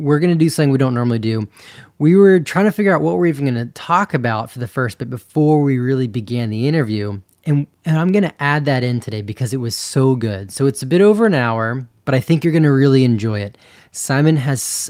We're going to do something we don't normally do. We were trying to figure out what we're even going to talk about for the first bit before we really began the interview. And, and I'm going to add that in today because it was so good. So it's a bit over an hour, but I think you're going to really enjoy it. Simon has